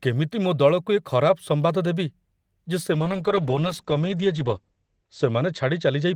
କେମିତି ମୋ ଦଳକୁ ଏ ଖରାପ ସମ୍ବାଦ ଦେବି, ଯେ ସେମାନଙ୍କର ବୋନସ କମେଇ ଦିଆଯିବ? ସେମାନେ ଛାଡ଼ି